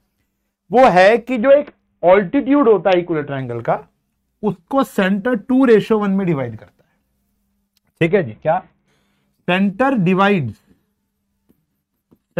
वो है कि जो एक ऑल्टीट्यूड होता है इक्वल ट्राइंगल का उसको सेंटर टू रेशो वन में डिवाइड करता है ठीक है जी क्या सेंटर डिवाइड